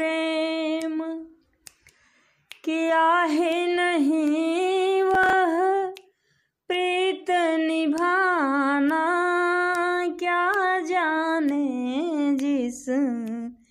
प्रेम किया है नहीं वह प्रीत निभाना क्या जाने जिसने